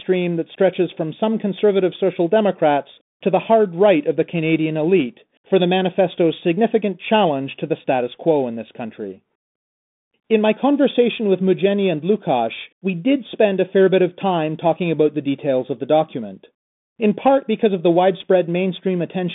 that stretches from some conservative social democrats to the hard right of the Canadian elite for the manifesto's significant challenge to the status quo in this country. In my conversation with Mugyenyi and Lukacs, we did spend a fair bit of time talking about the details of the document in part because of the widespread mainstream attention